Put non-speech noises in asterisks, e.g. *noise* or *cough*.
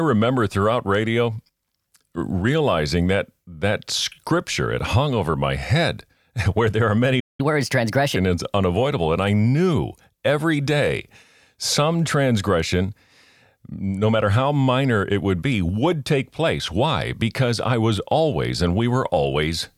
remember throughout radio realizing that that scripture it hung over my head *laughs* where there are many words transgression is unavoidable and i knew every day some transgression no matter how minor it would be, would take place. Why? Because I was always and we were always